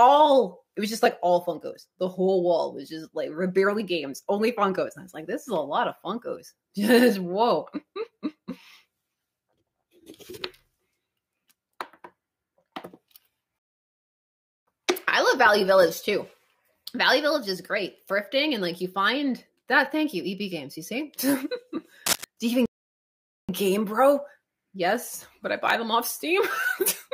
all it was just like all Funkos. The whole wall was just like barely games, only Funkos. And I was like, this is a lot of Funkos. Just whoa. I love Value Village too. Value Village is great. Thrifting and like you find that thank you, EB Games. You see? Do you even game, bro? Yes, but I buy them off Steam.